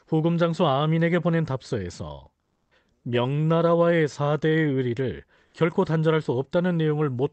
후금 장수 아민에게 보낸 답서에서 명나라와의 사대의 의리를 결코 단절할 수 없다는 내용을 못